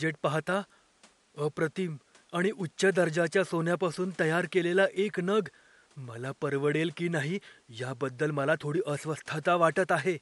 Budget पाहता, अप्रतिम आणि उच्च दर्जाच्या सोन्यापासून तयार केलेला एक नग मला परवडेल की नाही याबद्दल मला थोडी अस्वस्थता वाटत आहे.